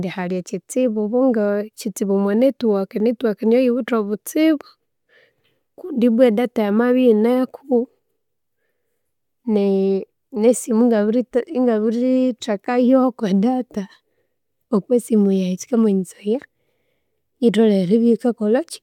indi haali ekitsibu, oobo nga kitsibu o'mwanetiwaka, enitiwaka niyo yiwithe obutsibu, kundibwa edata yamabya iyineeku, nee- ne'esimu ingabirithe ingabiritheka yo'oko edata okwo'simu yaghe, kikamanyisaya yitholhereeribya iyikakolakii?